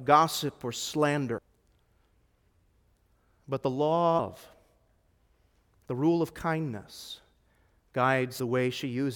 gossip or slander, but the law love, the rule of kindness, guides the way she uses